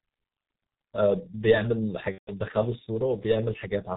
بيعمل حاجات بتدخله الصوره وبيعمل حاجات على